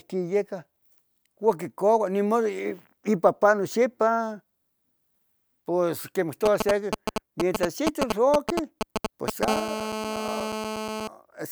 gica uan quicoua nimodo ipa panos xipa, pos quemeh quehtoua sequi mientras ito roque san